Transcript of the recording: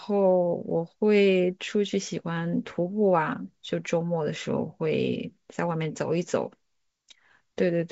后我会出去喜欢徒步啊，就周末的时候会在外面走一走。对对